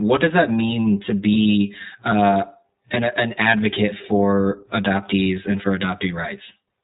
what does that mean to be uh, an, an advocate for adoptees and for adoptee rights